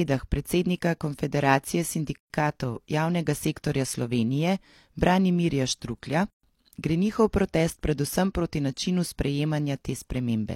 predsednika Konfederacije sindikatov javnega sektorja Slovenije Branimirja Štruklja gre njihov protest predvsem proti načinu sprejemanja te spremembe.